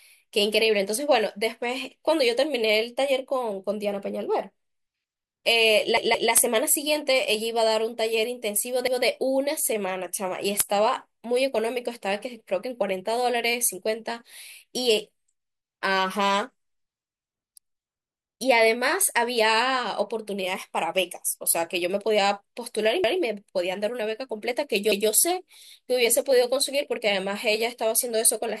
qué increíble. Entonces, bueno, después, cuando yo terminé el taller con, con Diana Peñalver, eh, la semana siguiente ella iba a dar un taller intensivo de una semana, chama, y estaba muy económico, estaba que, creo que en 40 dólares, 50 y, eh, ajá, y además había oportunidades para becas, o sea, que yo me podía postular y me podían dar una beca completa que yo sé que hubiese podido conseguir porque además ella estaba haciendo eso con la